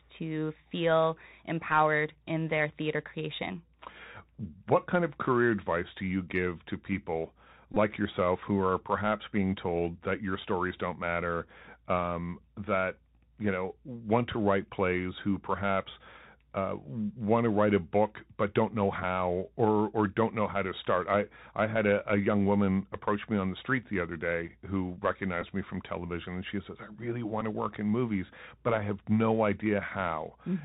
to feel empowered in their theater creation. What kind of career advice do you give to people like yourself who are perhaps being told that your stories don't matter, um, that you know want to write plays, who perhaps uh, want to write a book but don't know how or or don't know how to start. I I had a, a, young woman approach me on the street the other day who recognized me from television and she said, "I really want to work in movies, but I have no idea how." Mm-hmm.